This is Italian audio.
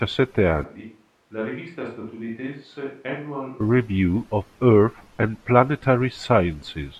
diciassette anni la rivista statunitense "Annual Review of Earth and Planetary Sciences".